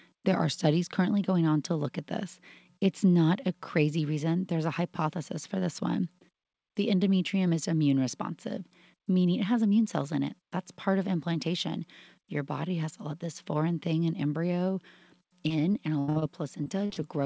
There are studies currently going on to look at this. It's not a crazy reason, there's a hypothesis for this one. The endometrium is immune responsive, meaning it has immune cells in it. That's part of implantation. Your body has to let this foreign thing, an embryo, in and allow a placenta to grow